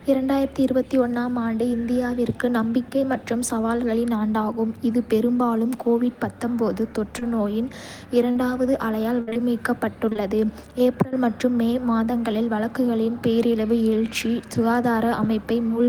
2021 ஆம் ஆண்டு இந்தியாவிற்கு நம்பிக்கை மற்றும் சவால்களின் ஆண்டாகும், இது பெரும்பாலும் கோவிட் தொற்றுநோயின் இரண்டாவது அலையால் வடிவமைக்கப்பட்டுள்ளது. ஏப்ரல் மற்றும் மே மாதங்களில் வழக்குகளின் பேரழிவு எழுச்சி சுகாதார அமைப்பை